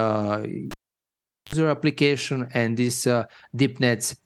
the user application and this uh, DeepNetts